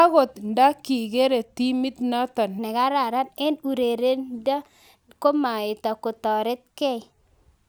angot nda kikere timit notok nekararan eng urerindo komaete kotaretkei